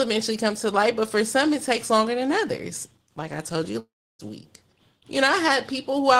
eventually come to light, but for some, it takes longer than others. Like I told you week. You know, I had people who I've